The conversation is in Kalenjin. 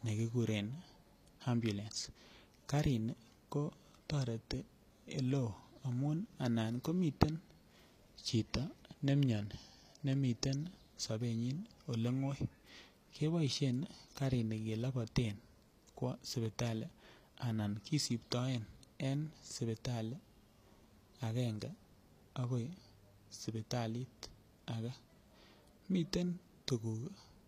nekikuren ambulance karini ko toreti oleo amun anan komiten chito ne mioni nemiten sobenyin Ole ngoi keboisien karini keloboten kwa sipitali anan kisiptoen en agenge kwo sipitalit age miten tuguk